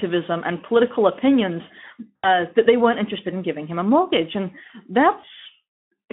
activism and political opinions, uh, that they weren't interested in giving him a mortgage. And that's